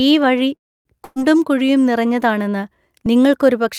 ഈ വഴി കുണ്ടും കുഴിയും നിറഞ്ഞതാണെന്ന് നിങ്ങള്‍ക്കൊരുപക്ഷേ